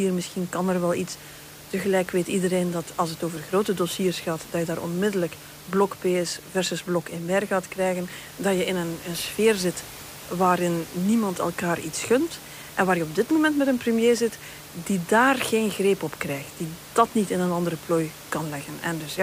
misschien kan er wel iets. Tegelijk weet iedereen dat als het over grote dossiers gaat, dat je daar onmiddellijk blok PS versus blok MR gaat krijgen. Dat je in een, een sfeer zit waarin niemand elkaar iets gunt en waar je op dit moment met een premier zit die daar geen greep op krijgt, die dat niet in een andere plooi kan leggen. En dus